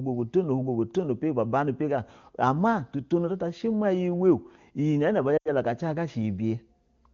bato pa batono ama tuton at she iyi uwe o yin na bazha jalaka ci hon kasha iyi biye